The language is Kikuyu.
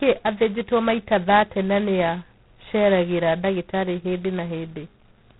athĩnjĩtwo maita thate na niaceragira dagitari hindi na hindi.